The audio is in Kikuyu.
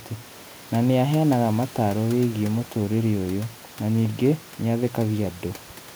na nĩ aheyanaga mataro wĩgiĩ mũtũrĩre ũyũ, na ningĩ nĩathekagika andũ.